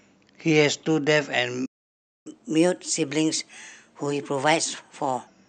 he has two deaf and mute siblings who he provides for